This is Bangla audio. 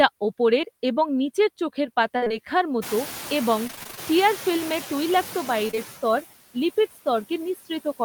যা ওপরের এবং নীচের চোখের পাতার রেখার মতো এবং টিয়ার ফিল্মের তৈলাক্ত বাইরের স্তর, লিপিড স্তরকে নিঃসৃত